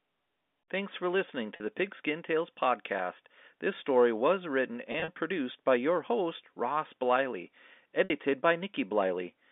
Thanks for listening to the Pigskin Tales podcast. This story was written and produced by your host, Ross Bliley, edited by Nikki Bliley.